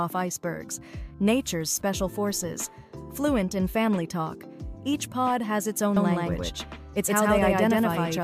off icebergs, nature's special forces. Fluent in family talk, each pod has its own language. It's how they identify each